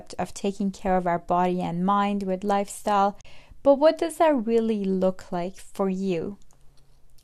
of taking care of our body and mind with lifestyle, but what does that really look like for you?